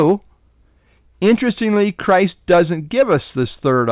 Interestingly, Christ doesn't give us this third